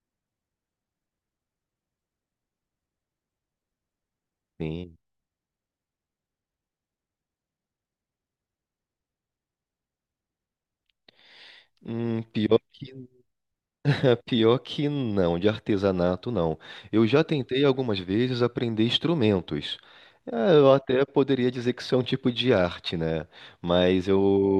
Sim. Hum, pior que Pior que não, de artesanato não. Eu já tentei algumas vezes aprender instrumentos. É, Eu até poderia dizer que isso é um tipo de arte, né? Mas eu